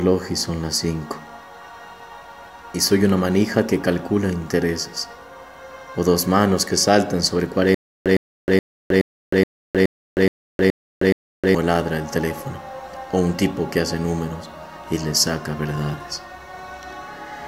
reloj y son las cinco. Y soy una manija que calcula intereses o dos manos que saltan sobre 40 como ladra el teléfono, o un tipo que hace números y le saca verdades.